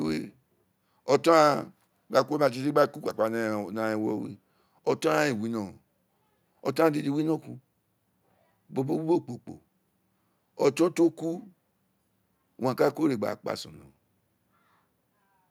ew oton-ghaan gba gbi ikpapa ni aghaan ewo we oton aghaan aa wi no oton aghaan dede wi inokun otin oton oku owun aghaan ka ko re gba kpa sono